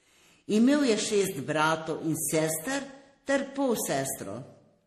Imel je šest bratov in sester ter polsestro.